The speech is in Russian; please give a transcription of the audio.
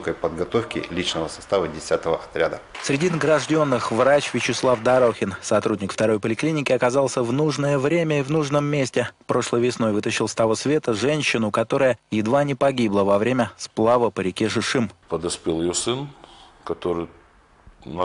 подготовке личного состава 10-го отряда. Среди награжденных врач Вячеслав Дорохин, сотрудник второй поликлиники, оказался в нужное время и в нужном месте. Прошлой весной вытащил с того света женщину, которая едва не погибла во время сплава по реке Жишим. Подоспел ее сын, который, надо